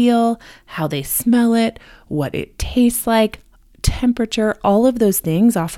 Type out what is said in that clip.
feel, how they smell it, what it tastes like, temperature, all of those things, offering